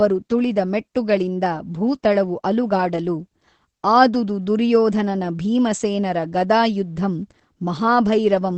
ಒಬ್ಬರು ತುಳಿದ ಮೆಟ್ಟುಗಳಿಂದ ಭೂತಳವು ಅಲುಗಾಡಲು ಆದುದು ದುರ್ಯೋಧನನ ಭೀಮಸೇನರ ಗದಾ ಯುದ್ಧಂ ಮಹಾಭೈರವಂ